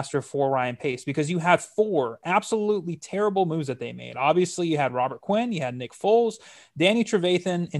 for Ryan Pace because you had four absolutely terrible moves that they made. Obviously, you had Robert Quinn, you had Nick Foles, Danny Trevathan, and